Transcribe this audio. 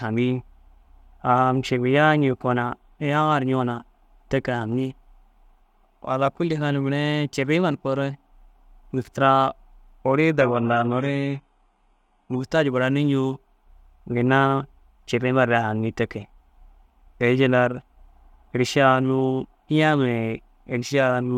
haŋii ai mîšil yaaŋikoo na yaaŋar ŋoo na te ke haŋi. Ala kûlli hal mire ciriima ru koore ini tira owori daak walla noore muhutaj buraniŋoo ginna cirrimar re haŋi te ke. Te jillar êriši a unnu iyaa ŋa ye, êriši a